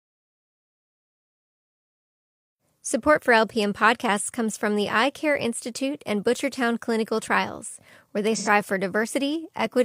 Support for LPM podcasts comes from the Eye Care Institute and Butchertown Clinical Trials, where they strive for diversity, equity,